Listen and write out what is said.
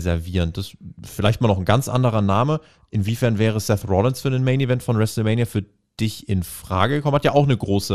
reservieren. Das ist vielleicht mal noch ein ganz anderer Name. Inwiefern wäre Seth Rollins für den Main Event von WrestleMania für dich in Frage gekommen. Hat ja auch eine große